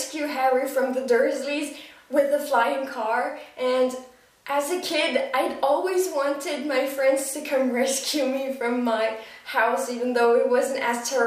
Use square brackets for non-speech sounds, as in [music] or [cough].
rescue Harry from the Dursleys with the flying car and as a kid, I'd always wanted my friends to come [laughs] rescue me from my house, even though it wasn't as